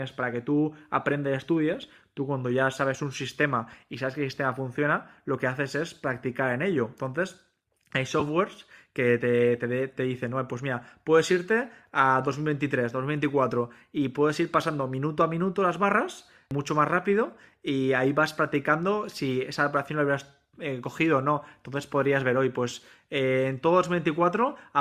es para que tú aprendes, estudias Tú, cuando ya sabes un sistema y sabes que el sistema funciona, lo que haces es practicar en ello. Entonces, hay softwares que te, te, te dicen, no, pues mira, puedes irte a 2023, 2024 y puedes ir pasando minuto a minuto las barras mucho más rápido y ahí vas practicando si esa operación la hubieras eh, cogido o no. Entonces podrías ver hoy, pues eh, en todo 2024